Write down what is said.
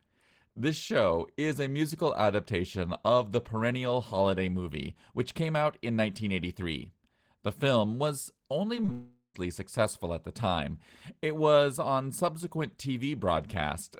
This show is a musical adaptation of the perennial holiday movie, which came out in 1983. The film was only modestly successful at the time. It was on subsequent TV broadcast